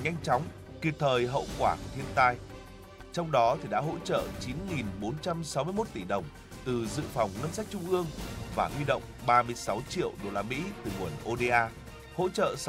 nhanh chóng, kịp thời hậu quả của thiên tai. Trong đó thì đã hỗ trợ 9.461 tỷ đồng từ dự phòng ngân sách trung ương và huy động 36 triệu đô la Mỹ từ nguồn ODA, hỗ trợ